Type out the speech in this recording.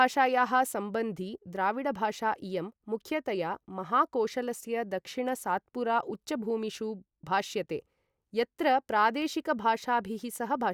भाषायाः सम्बन्धी द्राविडभाषा इयं, मुख्यतया महाकोशलस्य दक्षिण सात्पुरा उच्चभूमिषु भाष्यते, यत्र प्रादेशिकभाषाभिः सह